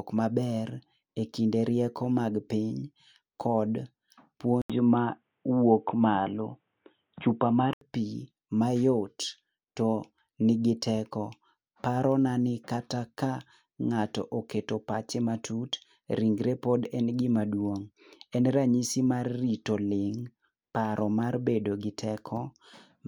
maber ekinde rieko mag piny kod puonj ma wuok malo. Chupa mar pi mayot tonigi teko, parona ni kata ka ng'ato oketo pache matut, ringre pod en gima duong'. En ranyisi mar rito ling', paro mar bedo gi teko.